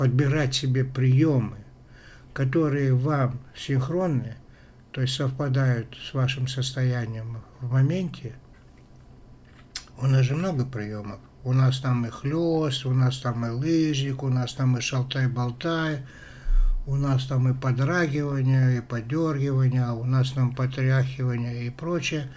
подбирать себе приемы, которые вам синхронны, то есть совпадают с вашим состоянием в моменте, у нас же много приемов, у нас там и хлест, у нас там и лыжник, у нас там и шалтай-болтай, у нас там и подрагивание, и подергивание, у нас там потряхивание и прочее.